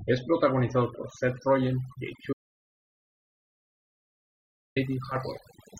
Es protagonizada por Seth Rogen, Jay Chou, David Harbour.